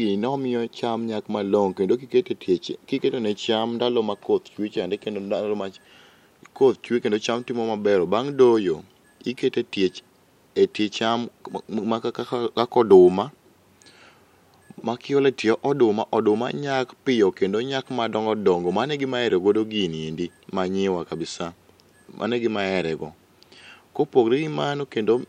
gini en ni omiyo cham nyak malong'o kendo ka iketo e tie cham ndalo ma koth chwe kendo cham imo maber bang' doyo ikete e tie cham e tie cham ma kaka oduma makiolo e tie oduma oduma nyak piyo kendo nyak madongo dongo mano e gima ahero godo gini manyiwa kabisa mano e gima ahere go. Kopogore kod mano